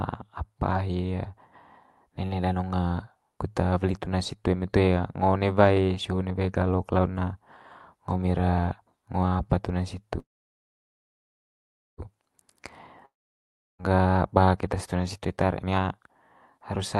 apa hi nene danong kut weli tuna situ eme toe ngo one wae sio ngo one wae galok lau'n ngo emi'r ngo apa tuna situ. ga ba keta's tuna situ eta'r eme harus